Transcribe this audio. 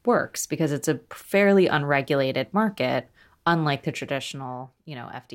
works, because it's a fairly unregulated market, unlike the traditional, you know,